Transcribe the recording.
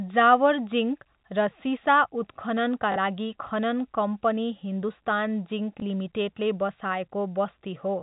Jawar zinc र सिसा उत्खननका लागि खनन कम्पनी हिन्दुस्तान जिङ्क लिमिटेडले बसाएको बस्ती हो।